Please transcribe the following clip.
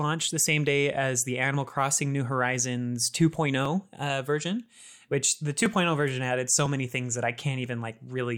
launched the same day as the Animal Crossing New Horizons 2.0 uh, version, which the 2.0 version added so many things that I can't even like really